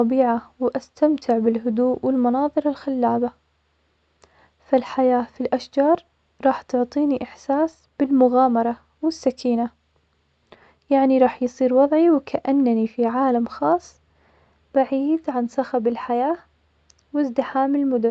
الطبيعة, وأستمتع بالهدوء والمناظر الخلابة, فالحياة في الأشجار راح تعطيني إحساس بالمغامرة والكينة, يعني راح يصير وضعي وكأنني في عالم خاص بعيد عن صخب الحياة وازدحام المدن.